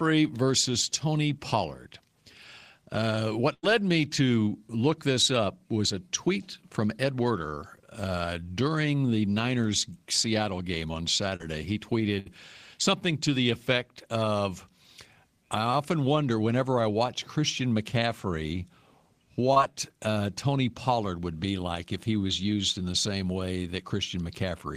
versus Tony Pollard. Uh, what led me to look this up was a tweet from Ed Werder uh, during the Niners Seattle game on Saturday. He tweeted something to the effect of I often wonder whenever I watch Christian McCaffrey what uh, Tony Pollard would be like if he was used in the same way that Christian McCaffrey